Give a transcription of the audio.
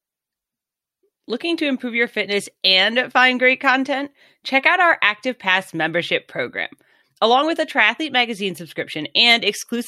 Looking to improve your fitness and find great content? Check out our Active Pass membership program. Along with a Triathlete magazine subscription and exclusive